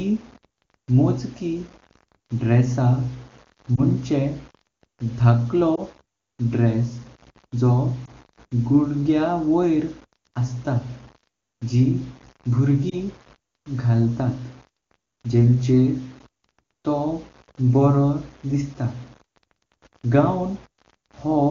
मोजकी ड्रेसा मोणचें ढाकलो ड्रेस जॉ गोंड्या वोर असता जी भुर्गीं घालतात जेन्केर तो बरो दिसता। Gown jaw